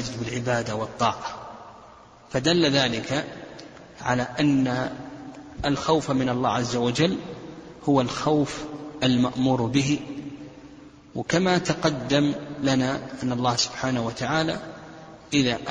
بالعبادة والطاعة فدل ذلك على أن الخوف من الله عز وجل هو الخوف المأمور به وكما تقدم لنا أن الله سبحانه وتعالى إذا